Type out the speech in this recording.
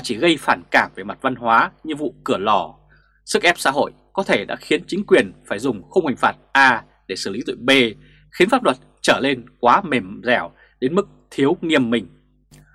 chỉ gây phản cảm về mặt văn hóa như vụ cửa lò, sức ép xã hội có thể đã khiến chính quyền phải dùng khung hình phạt A để xử lý tội B, khiến pháp luật trở lên quá mềm dẻo đến mức thiếu nghiêm mình